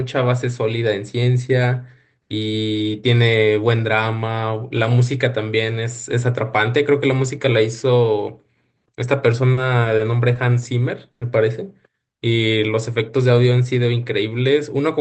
mucha base sólida en ciencia y tiene buen drama. La música también es, es atrapante. Creo que la música la hizo esta persona de nombre Hans Zimmer, me parece. Y los efectos de audio han sido increíbles. Uno